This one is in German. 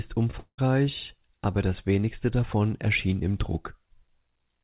ist umfangreich, aber das Wenigste davon erschien im Druck.